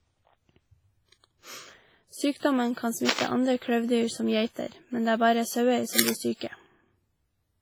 Sykdommen kan smitte andre klauvdyr som geiter, men det er bare sauer som blir syke.